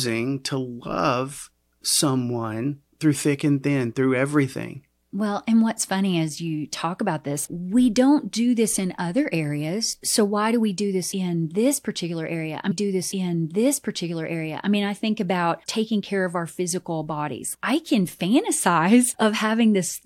to love someone through thick and thin, through everything. Well, and what's funny as you talk about this, we don't do this in other areas. So, why do we do this in this particular area? I mean, I think about taking care of our physical bodies. I can fantasize of having this